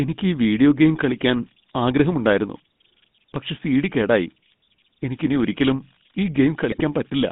എനിക്ക് ഈ video game കളിക്കാൻ ആഗ്രഹമുണ്ടായിരുന്നു, പക്ഷേ സി.ഡി. കേടായി. എനിക്ക് ഇനി ഒരിക്കലും ഈ ഗെയിം കളിക്കാൻ പറ്റില്ല.